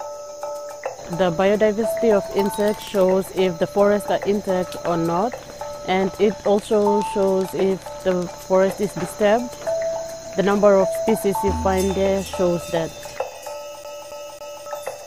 The biodiversity of insects shows if the forests are intact or not, and it also shows if the forest is disturbed the number of species you find there shows that.